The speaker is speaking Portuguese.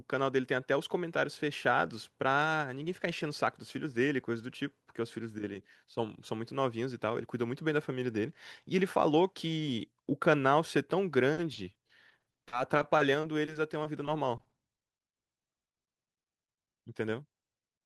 canal dele tem até os comentários fechados pra ninguém ficar enchendo o saco dos filhos dele, coisa do tipo, porque os filhos dele são, são muito novinhos e tal. Ele cuida muito bem da família dele. E ele falou que o canal ser tão grande tá atrapalhando eles a ter uma vida normal, entendeu?